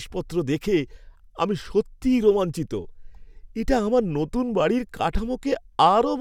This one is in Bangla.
জিনিসপত্র দেখে আমি সত্যিই রোমাঞ্চিত। এটা আমার নতুন বাড়ির কাঠামোকে আরও